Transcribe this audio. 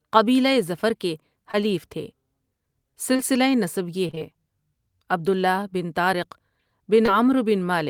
قبیلۂ ظفر کے حلیف تھے، سلسلۂ نسب یہ ہے، عبد اللہ بن طارق بن عمرو بن مالک،